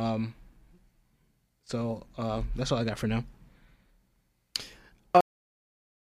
Um, so uh, that's all I got for now.